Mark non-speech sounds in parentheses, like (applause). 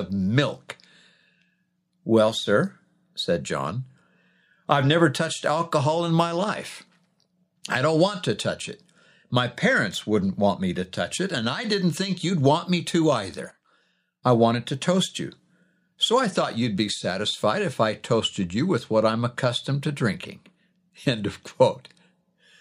of milk. Well, sir, said John, I've never touched alcohol in my life. I don't want to touch it. My parents wouldn't want me to touch it, and I didn't think you'd want me to either. I wanted to toast you. So I thought you'd be satisfied if I toasted you with what I'm accustomed to drinking. (laughs) End of quote.